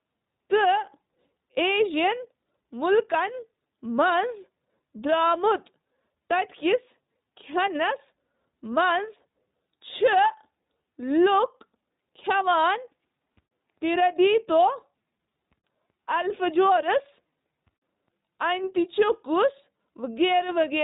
چھ مکایہ، آلو تہٕ باقی کند، امارانتھیسی ,کوئنوا، کانیوا تہٕ کیویچا ، تہٕ پھلیاں, پھلۍ تہٕ لوپن ۔ ہسپانوی طرفہٕ اننہٕ آمتیٚن سٹیپلن منٛز چھ توٚمُل، کٔنٕک تہٕ ماز ,بیف، سورٕ ماز تہٕ چکن, شٲمل۔